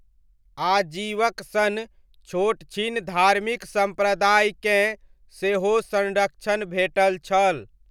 आजीवक सन छोटछिन धार्मिक सम्प्रदायकेँ सेहो संरक्षण भेटल छल।